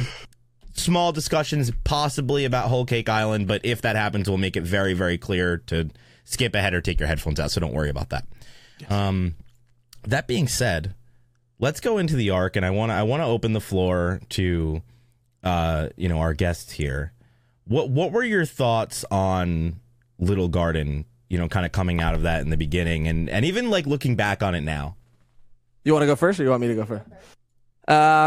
small discussions possibly about Whole Cake Island, but if that happens, we'll make it very, very clear to skip ahead or take your headphones out. So don't worry about that. Yes. Um, that being said, let's go into the arc, and I want to I want to open the floor to uh, you know our guests here. What what were your thoughts on Little Garden? You know, kind of coming out of that in the beginning, and and even like looking back on it now. You want to go first, or you want me to go first? Um,